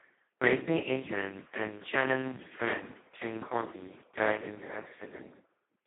Racing Agent and Channon's friend Tim Corby died in the accident.